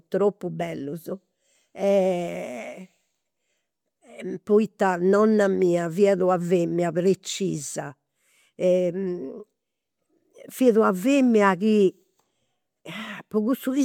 tropu bellus. Poita nonna mia fiat una femina precisa fiat una femina chi po po